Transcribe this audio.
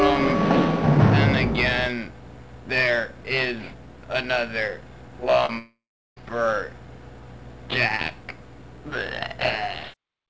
and again, there is another lumber jack.